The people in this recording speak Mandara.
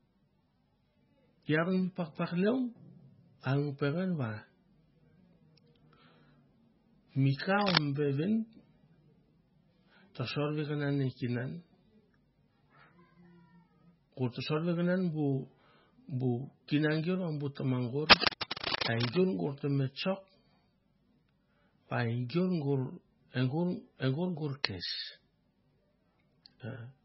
i aron mi pak pak leong ang peven va mi ka o mi vevin ta sorvikinan e kinan gor ta sorveknan bu kina gor ma bu tama gor a e gor, gor ta me tsok va e gor gor e gor gor kes